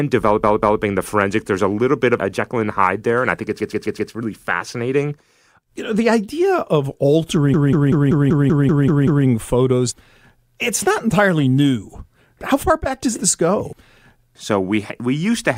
developing the forensic, there's a little bit of a Jekyll and Hyde there. And I think it's really fascinating. You know, the idea of altering photos, it's not entirely new. How far back does this go? So we we used to